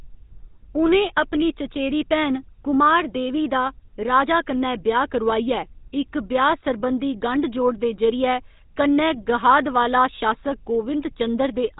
उ'नें अपनी चचेरी भैन कुमारदेवी दा राजा कन्नै ब्याह्‌‌ करोआइयै इक ब्याह्‌‌ सरबंधी गंढ जोड़ दे जरियै कन्नै गहादवाला शासक गोविंदचंद्र दे